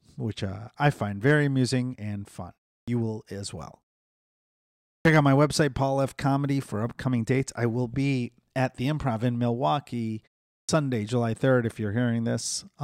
which uh, I find very amusing and fun. You will as well. Check out my website, Paul F. Comedy, for upcoming dates. I will be at the Improv in Milwaukee Sunday, July 3rd, if you're hearing this